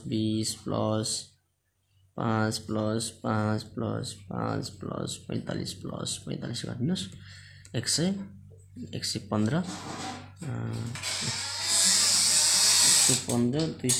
बिस प्लस पाँच प्लस पाँच प्लस पाँच प्लस पैँतालिस प्लस पैँतालिस गरिदिनुहोस् एक सय एक सय पन्ध्र एक सय पन्ध्र दुई